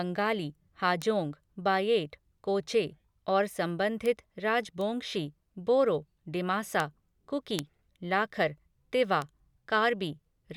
बंगाली, हाजोंग, बायेट, कोचे, और संबंधित राजबोंगशी, बोरो, डिमासा, कुकी, लाखर, तिवा, कार्बी,